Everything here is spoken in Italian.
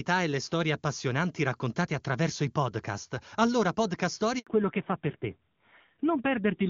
e le storie appassionanti raccontate attraverso i podcast, allora Podcast Story quello che fa per te. Non perderti